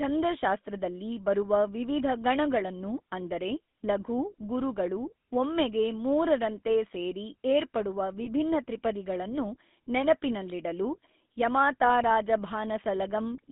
ಛಂದಶಾಸ್ತ್ರದಲ್ಲಿ ಬರುವ ವಿವಿಧ ಗಣಗಳನ್ನು ಅಂದರೆ ಲಘು ಗುರುಗಳು ಒಮ್ಮೆಗೆ ಮೂರರಂತೆ ಸೇರಿ ಏರ್ಪಡುವ ವಿಭಿನ್ನ ತ್ರಿಪದಿಗಳನ್ನು ನೆನಪಿನಲ್ಲಿಡಲು ಯಮಾತಾರಾಜಭಾನಸಲಗಂ